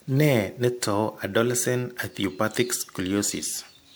Nee netou adolescent idiopathic scoliosis?